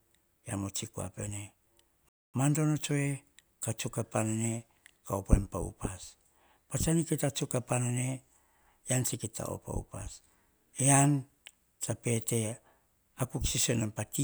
e am o kua pene. Madono tsam kita tsuk a panane ean tsan kita op a upas, en tsa pete sisio enom pati